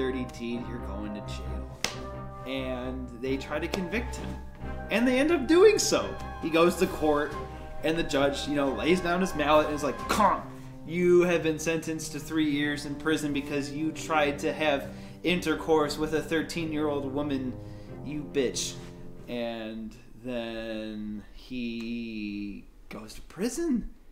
dirty deed, you're going to jail. And they try to convict him, and they end up doing so. He goes to court, and the judge, you know, lays down his mallet and is like, Conk, you have been sentenced to three years in prison because you tried to have intercourse with a 13 year old woman, you bitch. And then he goes to prison